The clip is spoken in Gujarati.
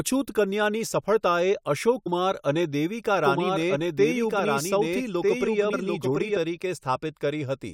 અછૂત કન્યાની સફળતાએ અશોક કુમાર અને દેવિકા રાનીને તે યુગની સૌથી લોકપ્રિય પરની જોડી તરીકે સ્થાપિત કરી હતી.